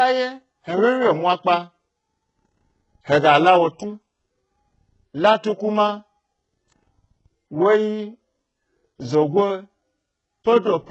ye he wyewye e mwa kpa hega lawo tu, latu kuma woyi zogoe pedo